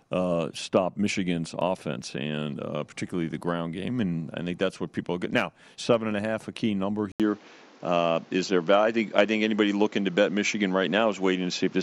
uh, stop Michigan's offense, and uh, particularly the ground game? And I think that's what people are Now, seven and a half, a key number here. Uh, is there value? I think, I think anybody looking to bet Michigan right now is waiting to see if this